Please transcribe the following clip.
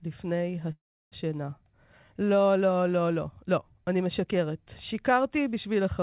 לפני השינה. לא, לא, לא, לא, לא. אני משקרת. שיקרתי בשביל